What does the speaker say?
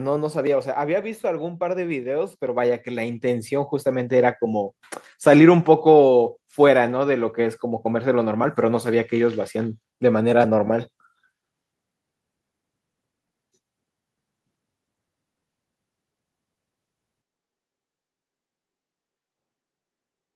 no no sabía, o sea, había visto algún par de videos, pero vaya que la intención justamente era como salir un poco fuera, ¿no? De lo que es como comerse lo normal, pero no sabía que ellos lo hacían de manera normal.